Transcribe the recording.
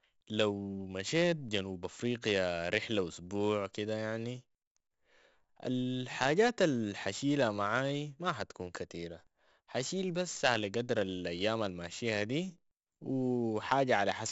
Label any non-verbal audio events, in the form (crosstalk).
لو مشيت جنوب افريقيا رحلة اسبوع كده يعني، الحاجات الحشيلها معاي ما حتكون كتيرة، حشيل بس على قدر الايام الماشية دي و (hesitation) حاجة على حسب